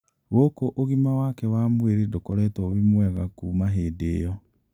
Gũkũ ũgima wake wa mwĩrĩ ndũkoretwo wĩ mwega kuma hĩndĩ iyo